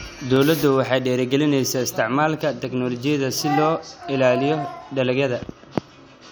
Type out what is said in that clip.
Dawladdu waxay dhiirigelinaysaa isticmaalka tignoolajiyada si loo ilaaliyo dalagyada.